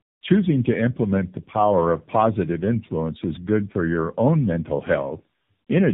Choosing to implement the power of positive influence is good for your own mental health, in